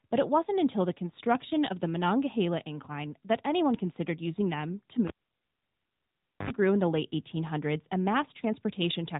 but it wasn't until the construction of the Monongahela Incline that anyone considered using them to move grew in the late 1800s, a mass transportation